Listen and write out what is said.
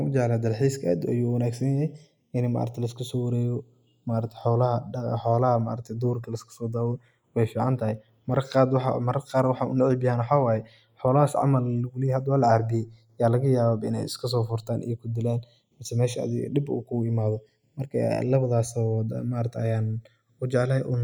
u jeeclathay ,Ina dal xiiska aadoh oo u wanagsantahay ini maaragtay lisku so wareegoh, maaragtay xoolaha duurka liska so dawtoh, wayficantahay marara Qaar wax u naceebyahay waxawaye xoolasahi camal lagu leeyahay ini lacarbiyeeyi inay isku so foortan ee meshan dib kugu imathoh markasto lawathasi u jeecalahay oo u